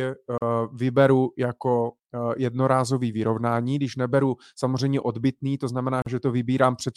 eh, vyberu jako eh, jednorázový vyrovnání, když neberu samozřejmě odbytný, to znamená, že to vybírám před